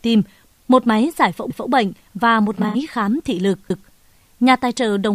tim, một máy giải phẫu bệnh và một máy khám thị lực. Nhà tài trợ đồng